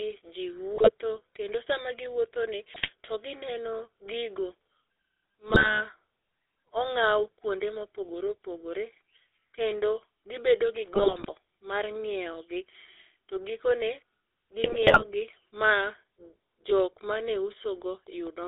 gi, jii wuotho kendo sama giwuotho ni to gineno gigo ma ong'aw kuonde mopogore opogore kendo gibedo gi gombo mar ng'iewogi to gikone ging'iewogi ma jok mane uso go yud